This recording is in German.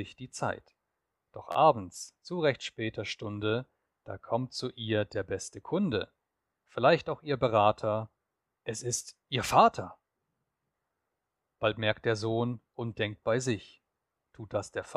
sich die Zeit. Doch abends, zu recht später Stunde, da kommt zu ihr der beste Kunde, vielleicht auch ihr Berater, es ist ihr Vater. Bald merkt der Sohn und denkt bei sich, tut das der